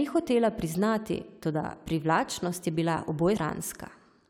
hotela priznati, toda privlačnost je bila obojestranska.